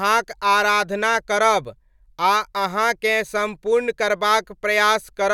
आराधना करब आ अहाँकेँ सम्पूर्ण करबाक प्रयास